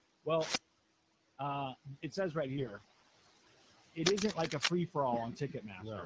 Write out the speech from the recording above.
Well, uh, it says right here it isn't like a free for all on Ticketmaster. no.